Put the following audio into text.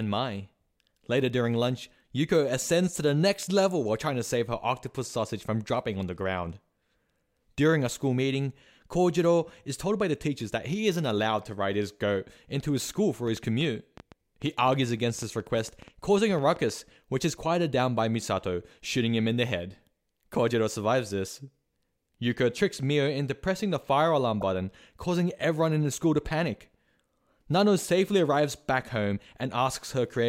Mai. Later during lunch, Yuko ascends to the next level while trying to save her octopus sausage from dropping on the ground. During a school meeting, Kojiro is told by the teachers that he isn't allowed to ride his goat into his school for his commute. He argues against this request, causing a ruckus, which is quieted down by Misato, shooting him in the head. Kojiro survives this. Yuko tricks Mio into pressing the fire alarm button, causing everyone in the school to panic. Nano safely arrives back home and asks her